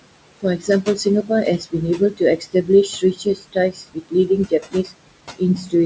for example Singapore has been able to establish ties with leading Japanese